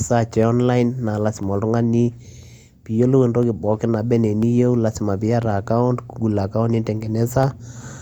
research e online naa lazima oltung'ani piiyiolou entoki pookin naba naa eniyeu, lazima piata account, goggle account ninteng'eneza